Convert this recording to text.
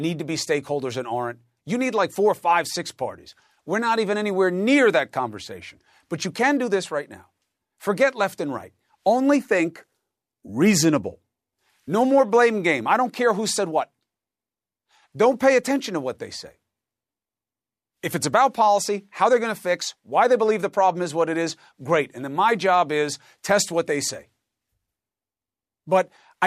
need to be stakeholders and aren't. You need like four, five, six parties. We're not even anywhere near that conversation. But you can do this right now. Forget left and right. Only think reasonable. No more blame game. I don't care who said what. Don't pay attention to what they say. If it's about policy, how they're going to fix, why they believe the problem is what it is, great. And then my job is test what they say but I